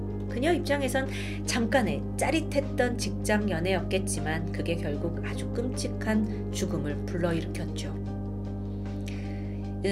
그녀 입장에선 잠깐의 짜릿했던 직장 연애였겠지만 그게 결국 아주 끔찍한 죽음을 불러일으켰죠.